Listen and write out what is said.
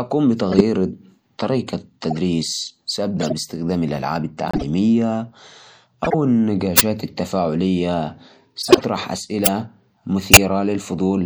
فلنعب لعبة أسئلة سريعة كل واحد يطرح سؤال عن الدرس، وإذا جاوب أحد صح، على نقطة وذي النقاط تتجمع في النهاية لفوز